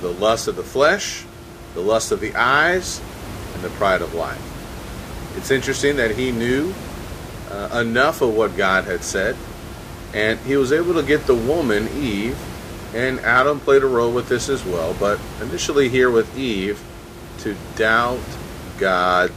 the lust of the flesh, the lust of the eyes, and the pride of life. It's interesting that he knew uh, enough of what God had said, and he was able to get the woman, Eve, and Adam played a role with this as well, but initially here with Eve to doubt God's